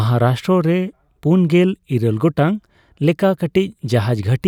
ᱢᱚᱦᱟᱨᱟᱥᱴᱨᱚ ᱨᱮ ᱯᱩᱱᱜᱮᱞ ᱤᱨᱟᱹᱞ ᱜᱚᱴᱟᱝ ᱞᱮᱠᱟ ᱠᱟᱹᱴᱤᱡ ᱡᱟᱦᱟᱡᱽ ᱜᱷᱟᱹᱴᱤ